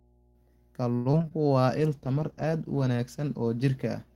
Kalluunku waa il tamar aad u wanaagsan oo jidhka ah.